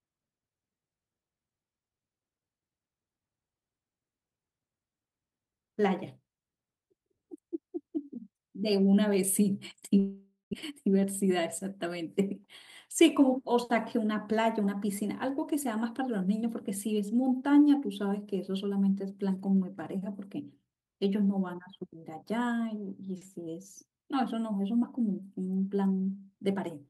playa, de una vez, sí, sí, diversidad, exactamente. Sí, como, o sea, que una playa, una piscina, algo que sea más para los niños, porque si es montaña, tú sabes que eso solamente es plan como de pareja, porque ellos no van a subir allá, y, y si es, no, eso no, eso es más como un, un plan de pareja.